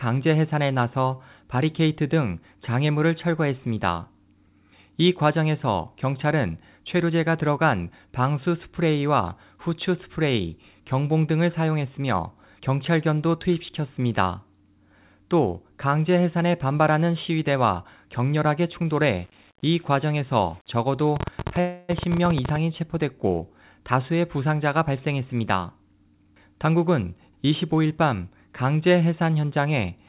강제 해산에 나서 바리케이트 등 장애물을 철거했습니다. 이 과정에서 경찰은 최루제가 들어간 방수 스프레이와 후추 스프레이, 경봉 등을 사용했으며 경찰견도 투입시켰습니다. 또 강제 해산에 반발하는 시위대와 격렬하게 충돌해 이 과정에서 적어도 80명 이상이 체포됐고 다수의 부상자가 발생했습니다. 당국은 25일 밤 강제 해산 현장에